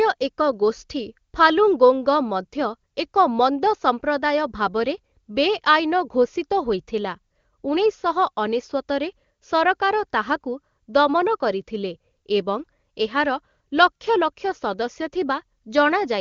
ଏକ ଗୋଷ୍ଠୀ ଫାଲୁଙ୍ଗୋଙ୍ଗ, ମଧ୍ୟ ଏକ ମନ୍ଦ ସଂପ୍ରଦାୟ ଭାବରେ ବେଆଇନ ଘୋଷିତ ହୋଇଥିଲା, ୧୯୯୯ ରେ ସରକାର ତାହାକୁ ଦମନ କରିଥିଲେ ଏବଂ ଏହାର ଲକ୍ଷ ଲକ୍ଷ ସଦସ୍ୟ ଥିବା ଜଣାଯାଇଛି